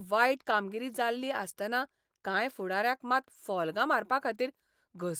वायट कामगिरी जाल्ली आसतना कांय फुडाऱ्यांक मात फॉल्गां मारपाखातीर